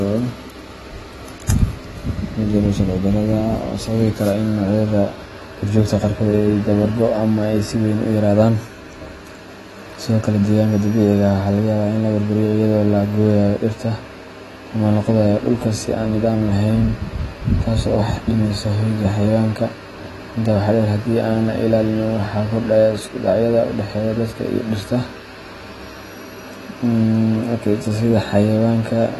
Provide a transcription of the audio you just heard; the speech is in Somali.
oo sababi kara in noocyada duurjoogta qaarkood ay dabar go’aan ama ay si weyn u yaraadaan. Sidoo kale, deegaanka dabiiciga ah waxaa laga yaabaa in la burburiyo iyadoo la gooyayo dhirta ama la qodayo dhulka si aan nidaam lahayn, taas oo wax u dhimaysa hoyga xayawaanka. Intaa waxaa dheer, haddii aan la ilaalin, waxaa kordhaya isku dhacyada u dhexeeya dadka iyo dhirta, sida xayawaanka